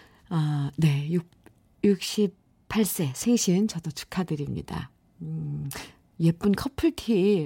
아, 네. 6, 68세 생신 저도 축하드립니다. 음, 예쁜 커플티.